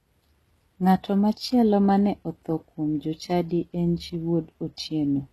Ng'ato machielo mane otho kuom jochadi en chi wuod otieno.